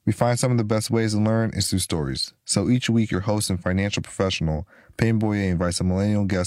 We find some of the best ways to learn is through stories. So each week, your host and financial professional, Payne Boyer, invites a millennial guest